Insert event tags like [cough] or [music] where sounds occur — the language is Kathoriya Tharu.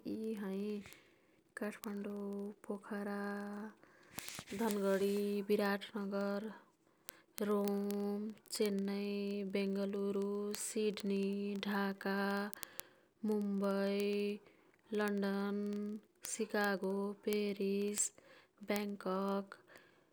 यी हैं। काठमाडौं, पोखरा [noise] धनगढी, Biratnagar, Rome, Chennai, Bengaluru, Sydney, Dhaka, Mumbai, London, Chicago, Paris, Bangkok,